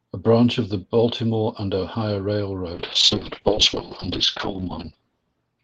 A branch of the Baltimore and Ohio railroad served Boswell and its coal mine.